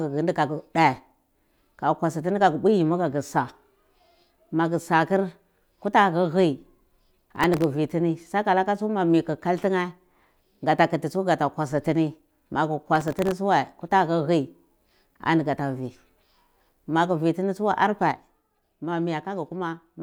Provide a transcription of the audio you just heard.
ka gur dheh ka kwasu tina kaga pwi yimi kagursu magu sakur kutagu ku hi ani gu vituni sakalaka tsu ma mi ku kaltine gata kiti tsu gata kwasai tini magu kwasu tini tsuwai kuta gheh kih hi ani gata vi magu vitini tsuwai arpae ma mi ako ghe tsuma